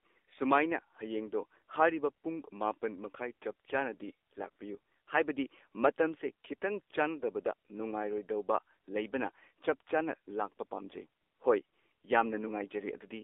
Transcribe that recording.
ꯁꯨꯃꯥꯏꯅ ꯍꯌꯦꯡꯗꯣ ꯍꯥꯏꯔꯤꯕ ꯄꯨꯡ ꯃꯥꯄꯟ ꯃꯈꯥꯏ ꯆꯞ ꯆꯥꯅꯗꯤ ꯂꯥꯛꯄꯤꯌꯨ ꯍꯥꯏꯕꯗꯤ ꯃꯇꯝꯁꯦ ꯈꯤꯇꯪ ꯆꯥꯟꯅꯗꯕꯗ ꯅꯨꯉꯥꯢꯔꯣꯏꯗꯕ ꯂꯩꯕꯅ ꯆꯞ ꯆꯥꯅ ꯂꯥꯛꯄ ꯄꯥꯝꯖꯩ꯫ ꯍꯣꯏ ꯌꯥꯝꯅ ꯅꯨꯉꯥꯏꯖꯔꯦ ꯑꯗꯨꯗꯤ